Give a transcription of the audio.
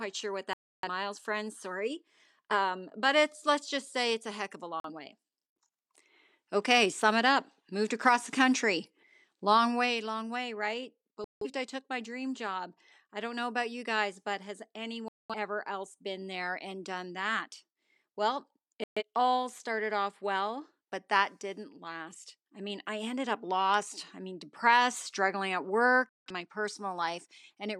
quite sure what that miles, friends, sorry. Um, but it's, let's just say it's a heck of a long way. Okay, sum it up. Moved across the country. Long way, long way, right? believed I took my dream job. I don't know about you guys, but has anyone ever else been there and done that? Well, all started off well, but that didn't last. I mean, I ended up lost, I mean, depressed, struggling at work my personal life. And it